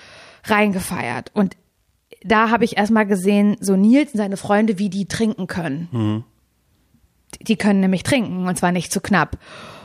Reingefeiert. Und da habe ich erstmal gesehen, so Nils und seine Freunde, wie die trinken können. Mhm. Die können nämlich trinken und zwar nicht zu knapp.